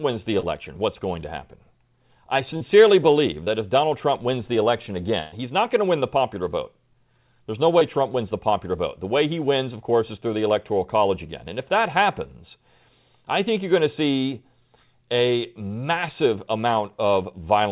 wins the election, what's going to happen? I sincerely believe that if Donald Trump wins the election again, he's not going to win the popular vote. There's no way Trump wins the popular vote. The way he wins, of course, is through the Electoral College again. And if that happens, I think you're going to see a massive amount of violent